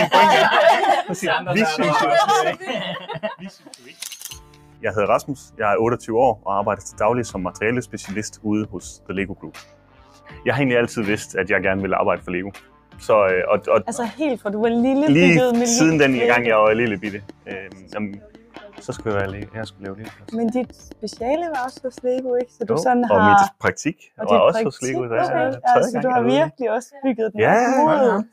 pointe. vi synes jo ikke. Jeg hedder Rasmus, jeg er 28 år og arbejder til daglig som materialespecialist ude hos The Lego Group. Jeg har egentlig altid vidst, at jeg gerne ville arbejde for Lego. Så, øh, og, og, altså helt fra du var lille, lige med siden den gang, jeg var lille bitte. Øhm, jamen, så skulle jeg, lige, jeg skulle lave plads. Men dit speciale var også hos Lego, ikke? Så du sådan og har... mit praktik og var også praktik, hos Lego. Okay. Ja, okay. altså, gang, du har virkelig også bygget den. Ja, ja, ja.